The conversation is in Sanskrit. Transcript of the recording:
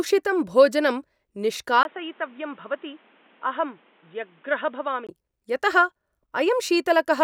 दूषितं भोजनं निष्कासयितव्यं भवति, अहं व्यग्रः भवामि यतः अयं शीतलकः